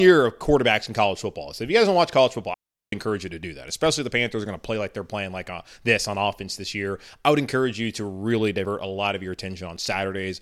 year of quarterbacks in college football. So if you guys don't watch college football, encourage you to do that. Especially the Panthers are going to play like they're playing like on, uh, this on offense this year. I would encourage you to really divert a lot of your attention on Saturdays